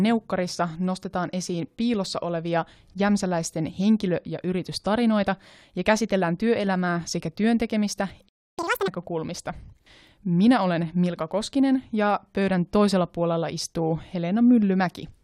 neukkarissa nostetaan esiin piilossa olevia jämsäläisten henkilö- ja yritystarinoita ja käsitellään työelämää sekä työntekemistä erilaista näkökulmista. Minä olen Milka Koskinen ja pöydän toisella puolella istuu Helena Myllymäki.